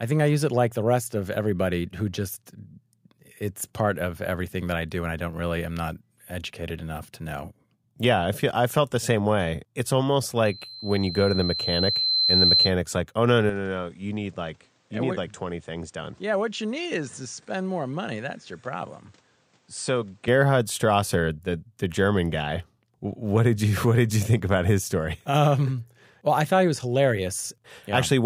I think I use it like the rest of everybody who just, it's part of everything that I do, and I don't really, I'm not educated enough to know. Yeah, I feel I felt the same way. It's almost like when you go to the mechanic and the mechanic's like, "Oh no, no, no, no, you need like you need like 20 things done. Yeah, what you need is to spend more money. That's your problem. So Gerhard Strasser, the the German guy, what did you what did you think about his story? Um, well, I thought he was hilarious. Yeah. Actually,